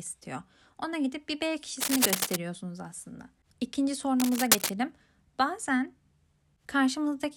istiyor. Ona gidip bir B kişisini gösteriyorsunuz aslında. İkinci sorunumuza geçelim. Bazen karşımızdaki